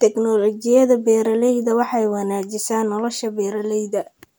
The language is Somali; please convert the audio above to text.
Tignoolajiyada beeralayda waxay wanaajisaa nolosha beeralayda.